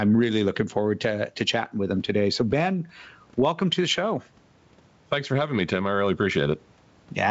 I'm really looking forward to to chatting with him today. So, Ben, welcome to the show. Thanks for having me, Tim. I really appreciate it.